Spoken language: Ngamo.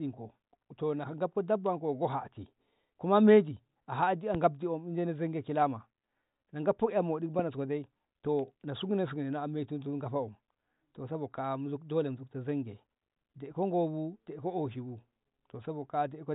ko na gafko dabban ko a go hati kuma medi a hati a gafdi inde zonge kilama na gafko ƴa moɗi banatko dai na suk nosso na a metu kaba gafa'u to sabo ka'a dole mu zukte zonge daiko ngo bu daiko dabba bu daiko oshi bu to sabo ka'a daiko